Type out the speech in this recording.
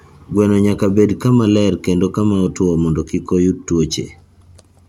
Gweno nyaka bed kama ler kendo kama otwo mondo kik oyud tuoche.